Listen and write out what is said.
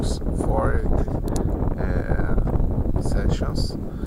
for uh, sessions